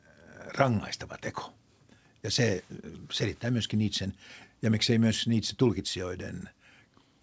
rangaistava teko. Ja se äh, selittää myöskin Nietzschen ja miksei myös Nietzsche tulkitsijoiden